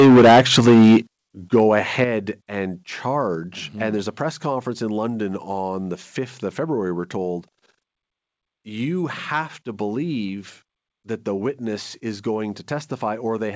would actually go ahead and charge, mm-hmm. and there's a press conference in London on the 5th of February, we're told, you have to believe that the witness is going to testify or they